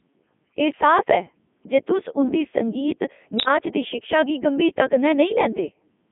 एह् साफ ऐ जे तुस उं'दी संगीत, नाच दी शिक्षा गी गंभीरता कन्नै नेईं लैंदे।